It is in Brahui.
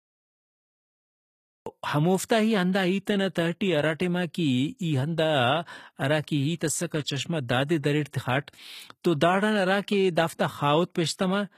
ہموفتا ہی ہنداہیت ئنا تہٹی ہرا ٹائما کہ ای ہندا ہرا کہ ہیت اسکہ چشمہ دادے دریٹ تخاٹ تو داڑان ہراکہ دافتا خاہوت پیشتما